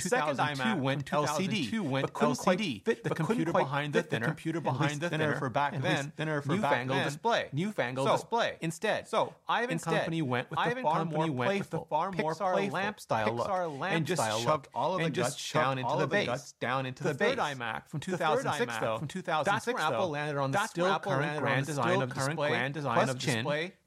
second iMac from 2002 went LCD, but couldn't quite fit the computer behind the thinner, at least thinner for back then, newfangled display. So, instead, Ive and Company went with the far more playful, Pixar lamp style look and just shoved all of the guts down into the base. The third iMac from 2006, though, that's where Apple landed on the still current grand design of display